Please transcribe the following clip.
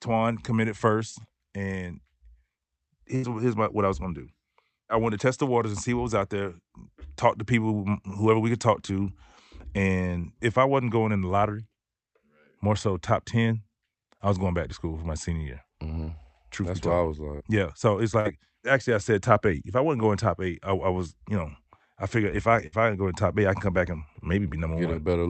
Twan committed first, and here's here's my, what I was going to do. I wanted to test the waters and see what was out there, talk to people, whoever we could talk to, and if I wasn't going in the lottery, more so top ten, I was going back to school for my senior year. Mm-hmm. Truth That's what I was like. Yeah. So it's like actually I said top eight. If I wasn't going top eight, I, I was you know I figured if I if I go in top eight, I can come back and maybe be number Get one. Get a better